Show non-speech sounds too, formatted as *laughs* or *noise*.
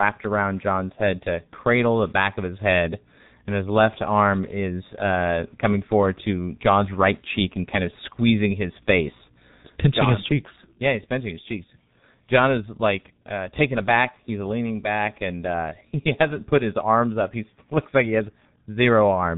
wrapped around Jon's head to cradle the back of his head, and his left arm is uh, coming forward to Jon's right cheek and kind of squeezing his face. It's pinching Jon, his cheeks. Yeah, he's pinching his cheeks. Jon is like uh, taken aback. He's leaning back and uh, *laughs* he hasn't put his arms up. He *laughs* looks like he has zero arms